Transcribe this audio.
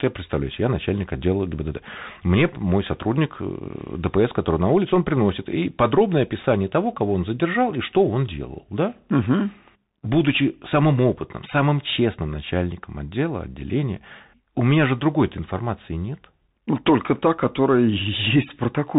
я представляю себе, я начальник отдела ГИБДД, мне мой сотрудник э, ДПС, который на улице, он приносит и подробное описание того, кого он задержал и что он делал, да? Угу будучи самым опытным, самым честным начальником отдела, отделения, у меня же другой-то информации нет. Ну, только та, которая есть в протоколе,